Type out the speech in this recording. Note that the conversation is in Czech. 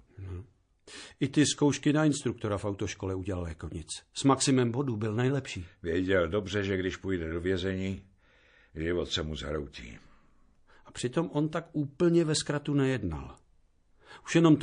Hmm. I ty zkoušky na instruktora v autoškole udělal jako nic. S maximem bodů byl nejlepší. Věděl dobře, že když půjde do vězení, život se mu zhroutí. A přitom on tak úplně ve zkratu nejednal. Už jenom